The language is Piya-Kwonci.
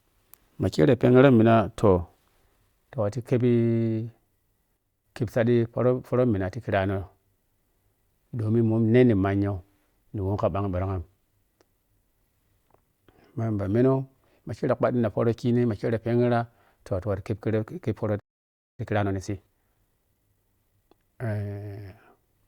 makeho penghirina mina toh, ta wato kebi keb saɗi.- foro foro mena ti khirano, domin momo ne manyo ne. Womni kha bang miran ghi. Ma yamba menow ma khero kpaɗina poro khini ma khero penghirna toh ta watu keb foro ti khirano ninsi